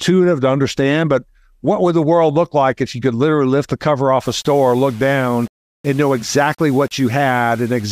intuitive to understand. But what would the world look like if you could literally lift the cover off a store, look down, and know exactly what you had and